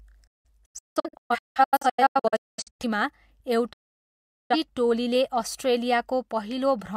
सन् अठार सय बयसट्ठीमा, एउटा टोलीले अस्ट्रेलियाको पहिलो